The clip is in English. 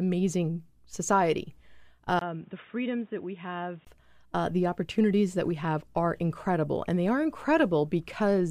amazing society um, the freedoms that we have, uh, the opportunities that we have are incredible. And they are incredible because